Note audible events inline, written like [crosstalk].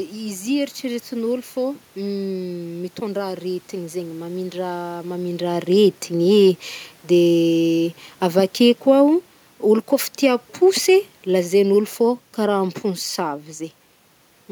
Izy heritreretin'olo fô [hesitation] mitondra aretina zegny, mamindra- mamindra aretigny e, [hesitation] avake kôa o olo kaofa tia posy lazain'olo fô kara ponsavy zegny. Ano